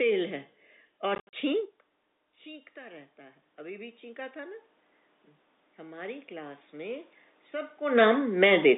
tell है और छींक छींकता रहता है अभी भी छींका था ना हमारी क्लास में सबको नाम मैं देता